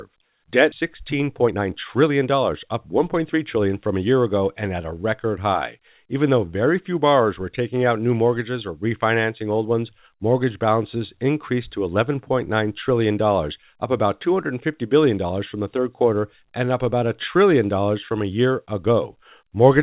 Debt $16.9 trillion, up $1.3 trillion from a year ago and at a record high. Even though very few borrowers were taking out new mortgages or refinancing old ones, mortgage balances increased to $11.9 trillion, up about $250 billion from the third quarter and up about a trillion dollars from a year ago. Mortgage